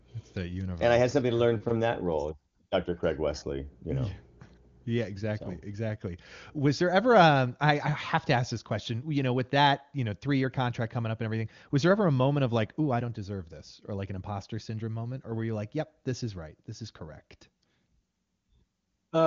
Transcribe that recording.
It's that universe. And I had something to learn from that role, Dr. Craig Wesley, you know. Yeah, exactly, so. exactly. Was there ever um, I have to ask this question. You know, with that, you know, three-year contract coming up and everything, was there ever a moment of like, "Ooh, I don't deserve this," or like an imposter syndrome moment, or were you like, "Yep, this is right, this is correct"?